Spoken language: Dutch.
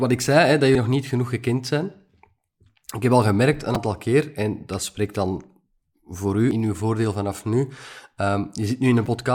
ik zei, hè, dat jullie nog niet genoeg gekend zijn. Ik heb al gemerkt een aantal keer, en dat spreekt dan voor u in uw voordeel vanaf nu. Ehm, je zit nu in een podcast